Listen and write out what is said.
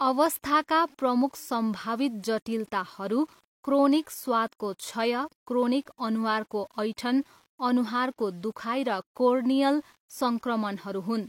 अवस्थाका प्रमुख सम्भावित जटिलताहरू क्रोनिक स्वादको क्षय, क्रोनिक अनुहारको ऐँठन, अनुहारको दुखाइ र कोर्नियल सङ्क्रमणहरू हुन्।